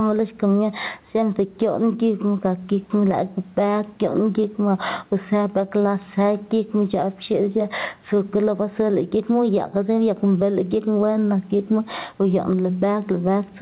lo xkomierma siempre gioꞌn gikma gak gikma lëꞌkga bëg gioꞌn gikma o zë bëg las gikma zë gikma ic̲h̲aꞌ pxiꞌd ic̲h̲aꞌ tsuka lo basur lëꞌ gikma uyakla dzekna uyak mbila gikma wen nak gikma uyoꞌnla bëg lëꞌ bëg